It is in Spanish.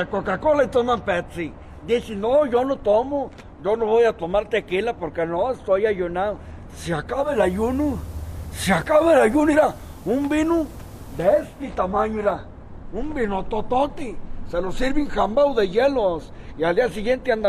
Coca-Cola y toman Pepsi. Dicen, no, yo no tomo, yo no voy a tomar tequila porque no, estoy ayunado. Se acaba el ayuno, se acaba el ayuno, mira, un vino de este tamaño, mira, un vino tototi se lo sirven jambao de hielos. Y al día siguiente andan,